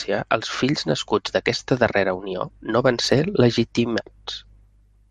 els fills nascuts d'aquesta darrera unió no van ser legitimats.